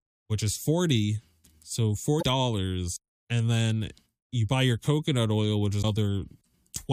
which is 40 so $48 and then you buy your coconut oil which is another